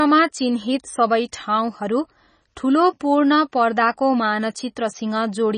चिह्नित सबै ठाउँहरू ठुलो पूर्णपर्दाको मानचित्रसँग